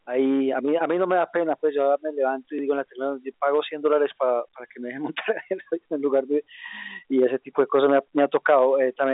Ahí, a mí, a mí no me da pena, pues yo me levanto y digo en la terminal, yo pago 100 dólares para, para que me dejen montar en el avión en lugar de... Y ese tipo de cosas me ha, me ha tocado. Eh, también